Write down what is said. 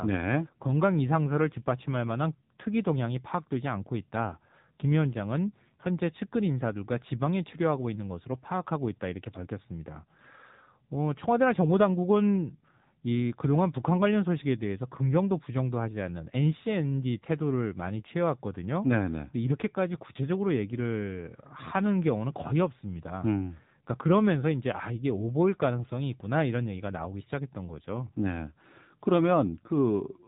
네. 건강 이상설을 뒷받침할 만한 특이 동향이 파악되지 않고 있다. 김 위원장은 현재 측근 인사들과 지방에 체류하고 있는 것으로 파악하고 있다 이렇게 밝혔습니다. 어, 청와대나 정보당국은 이 그동안 북한 관련 소식에 대해서 긍정도 부정도 하지 않는 NCND 태도를 많이 취해왔거든요. 네네. 네. 이렇게까지 구체적으로 얘기를 하는 경우는 거의 없습니다. 음. 그러니까 그러면서 이제 아 이게 오보일 가능성이 있구나 이런 얘기가 나오기 시작했던 거죠. 네. 그러면 그